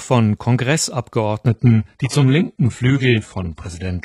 von Kongressabgeordneten, die zum linken Flügel von Präsident